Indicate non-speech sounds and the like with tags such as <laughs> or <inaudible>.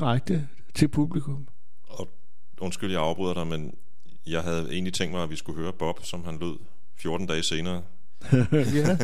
direkte til publikum. Og undskyld, jeg afbryder dig, men jeg havde egentlig tænkt mig, at vi skulle høre Bob, som han lød 14 dage senere. <laughs> ja. <laughs>